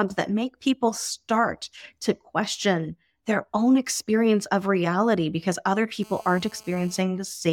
that make people start to question their own experience of reality because other people aren't experiencing the same